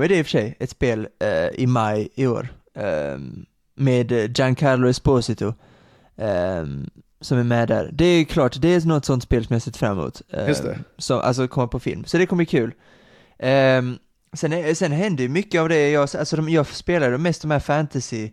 det i och för sig ett spel eh, i maj i år eh, med Giancarlo Esposito ehm, som är med där. Det är klart, det är något sånt spel som jag sett fram emot. Ehm, Just det. Som, alltså komma på film, så det kommer bli kul. Ehm, sen, sen hände ju mycket av det jag, alltså de, jag spelade mest de här fantasy